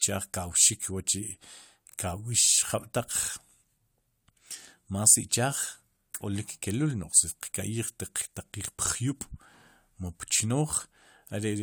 ichaaj kauxik wa'chi'kauxik jab'taq más ichaaj k'olik keluul no'j si k'olik xtiq taqiij pjyub' mu pchnooj are'ri